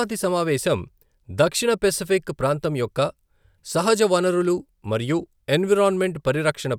సమావేశం దక్షిణ పసిఫిక్ ప్రాంతం యొక్క సహజ వనరులు మరియు ఎన్విరాన్మెంట్ పరిరక్షణఫై